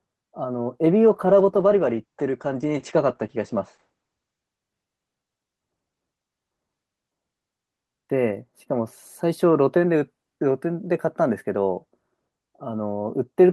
あの、エビを殻ごとバリバリいってる感じに近かった気がします。で、しかも最初露店で、露店で買ったんですけど、あの、売ってる